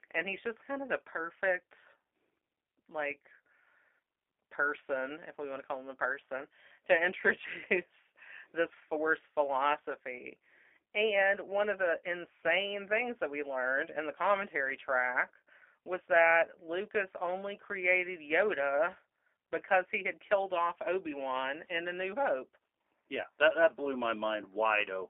And he's just kind of the perfect like person, if we want to call him a person, to introduce this force philosophy. And one of the insane things that we learned in the commentary track was that Lucas only created Yoda because he had killed off Obi Wan in A New Hope. Yeah, that, that blew my mind wide